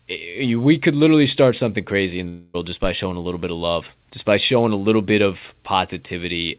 eh, we could literally start something crazy in world just by showing a little bit of love, just by showing a little bit of positivity